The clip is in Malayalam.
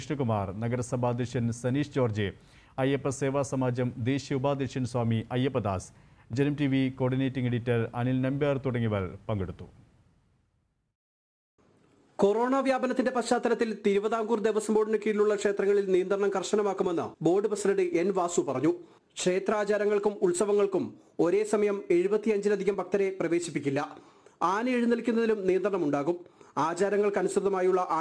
കൃഷ്ണകുമാർ നഗരസഭാധ്യക്ഷൻ സനീഷ് ജോർജ് അയ്യപ്പ സേവാ സമാജം ദേശീയ ഉപാധ്യക്ഷൻ Swami Ayyappadas Janam T coordinating editor Anil Nambiar തുടങ്ങിയവർ പങ്കെടുത്തു കൊറോണ വ്യാപനത്തിന്റെ പശ്ചാത്തലത്തിൽ തിരുവിതാംകൂർ ദേവസ്വം ബോർഡിന് കീഴിലുള്ള ക്ഷേത്രങ്ങളിൽ നിയന്ത്രണം കർശനമാക്കുമെന്ന് ബോർഡ് പ്രസിഡന്റ് എൻ വാസു പറഞ്ഞു ക്ഷേത്രാചാരങ്ങൾക്കും ഉത്സവങ്ങൾക്കും ഒരേ സമയം എഴുപത്തിയഞ്ചിലധികം ഭക്തരെ പ്രവേശിപ്പിക്കില്ല ആന എഴുന്നേൽക്കുന്നതിലും നിയന്ത്രണമുണ്ടാകും ആചാരങ്ങൾക്കനുസൃതമായുള്ള